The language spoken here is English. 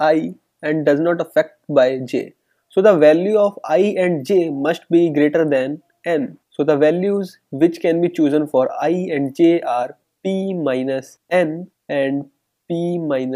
i and does not affect by j. So the value of i and j must be greater than n. So the values which can be chosen for i and j are p minus n and p minus